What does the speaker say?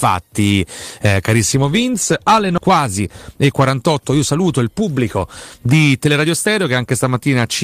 fatti, eh, carissimo Vince. Alle quasi e 48, io saluto il pubblico di Teleradio Stereo che anche stamattina ci